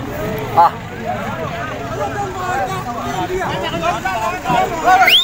Ah.